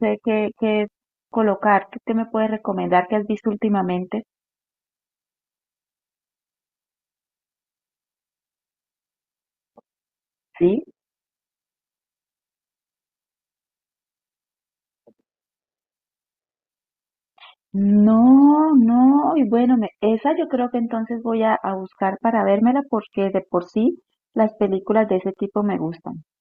sé qué, qué colocar. ¿Qué te me puedes recomendar que has visto últimamente? Sí. No, no, y bueno, me- esa yo creo que entonces voy a, a buscar para vérmela porque de por sí las películas de ese tipo me gustan.